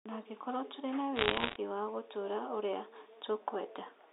Ona angĩkorwo tũrĩ na wĩyathi wa gũtũũra ũrĩa tũkwenda